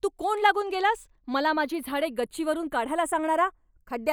तू कोण लागून गेलास मला माझी झाडे गच्चीवरून काढायला सांगणारा? खड्ड्यात